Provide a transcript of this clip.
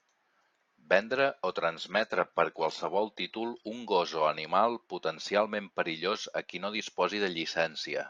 Vendre o transmetre per qualsevol títol un gos o animal potencialment perillós a qui no disposi de llicència.